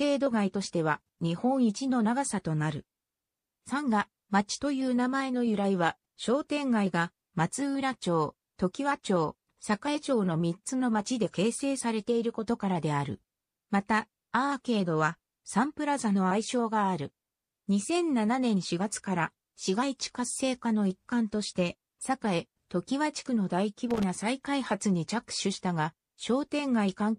ケード街としては日本一の長さとなる。3が町という名前の由来は、商店街が松浦町、時和町、栄町の3つの町で形成されていることからである。また、アーケードはサンプラザの愛称がある。2007年4月から市街地活性化の一環として、栄、時和地区の大規模な再開発に着手したが、商店街関